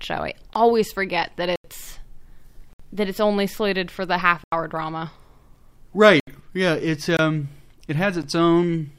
show. I always forget that it's that it's only slated for the half hour drama. Right. Yeah, it's um it has its own